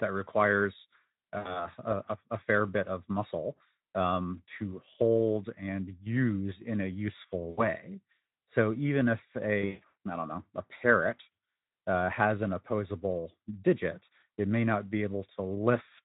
that requires a, a, fair bit of muscle um, to hold and use in a useful way. So even if a I don't know a parrot uh, has an opposable digit, it may not be able to lift